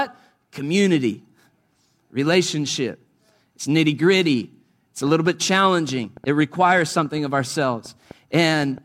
Community, relationship. It's nitty gritty, it's a little bit challenging, it requires something of ourselves. And